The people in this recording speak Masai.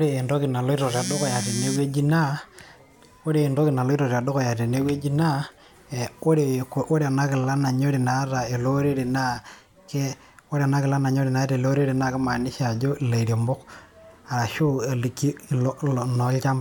entoki naloito tedukuya na ore entoki anloito tedukuya naaore enakila nanyori naata eleorere naa kimaanisha ajo lairemok arashu nolchambai,